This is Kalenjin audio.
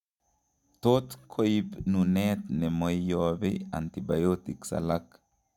Tot koib nuneet nemoiobee antibiotics alak